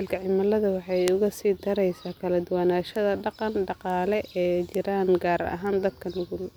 cimiladu waxa ay uga sii daraysaa kala duwanaanshaha dhaqan-dhaqaale ee jira, gaar ahaan dadka nugul.